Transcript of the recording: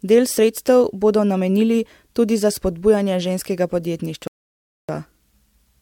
Del sredstev bodo namenili tudi za spodbujanje ženskega podjetništva.